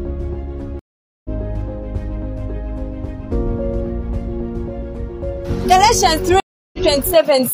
Galatians 3:27